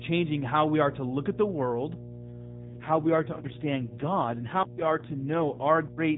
changing how we are to look at the world, how we are to understand God, and how we are to know our great